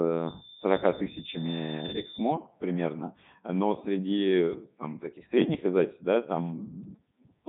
40 тысячами Эксмо примерно, но среди там, таких средних издателей да, там